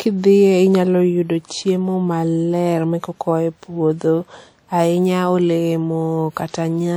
kidhie inyalo yudo chiemo maler ma e koka oa e puodho, ahinya olemo, kata